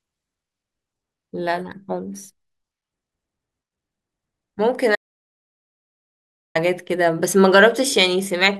لا لا خالص ممكن حاجات كده بس ما جربتش يعني سمعت